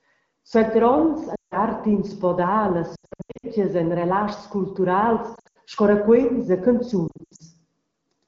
Suenter onns engartan ins podà las perdetgas en relaschs culturals sco raquens e canzuns.